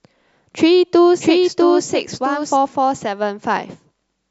three two six two six one four four seven five